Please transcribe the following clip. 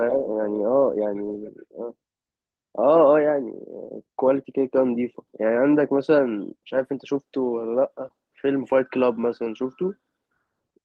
فا- يعني أه يعني أه أه يعني كواليتي كده كان نضيفة يعني عندك مثلا مش عارف أنت شفته ولا لأ فيلم فايت كلاب مثلا شفته